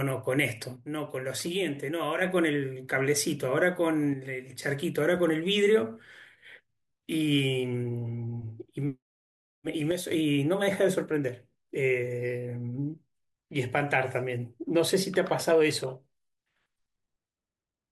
no, con esto, no, con lo siguiente, no, ahora con el cablecito, ahora con el charquito, ahora con el vidrio. Y, mm, y y, me so- y no me deja de sorprender. Eh, y espantar también. No sé si te ha pasado eso.